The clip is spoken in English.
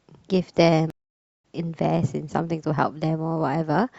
give them invest in something to help them or whatever